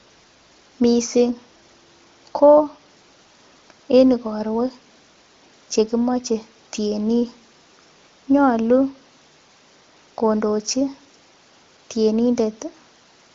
missing ko en igorwek chekimoche tienik nyolu kondochi tienindet ih